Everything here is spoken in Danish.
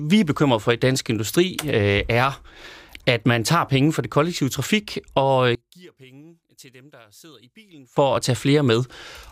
vi er bekymret for i Dansk Industri, øh, er at man tager penge fra det kollektive trafik og øh, giver penge til dem, der sidder i bilen for at tage flere med.